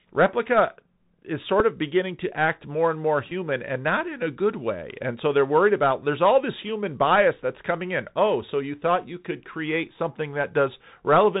replica is sort of beginning to act more and more human and not in a good way. And so they're worried about there's all this human bias that's coming in. Oh, so you thought you could create something that does relevance